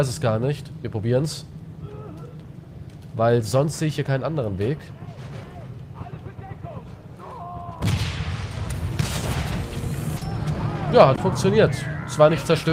es gar nicht. Wir probieren es. Weil sonst sehe ich hier keinen anderen Weg. Ja, hat funktioniert. Zwar nicht zerstört,